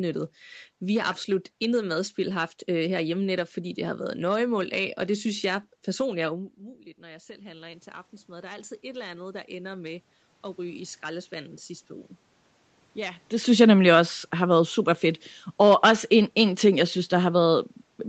udnyttet. Vi har absolut intet madspil haft øh, herhjemme netop, fordi det har været nøjemål af, og det synes jeg personligt er umuligt, når jeg selv handler ind til aftensmad. Der er altid et eller andet, der ender med at ryge i skraldespanden sidst på ugen. Ja, det synes jeg nemlig også har været super fedt. Og også en, en ting, jeg synes, der har været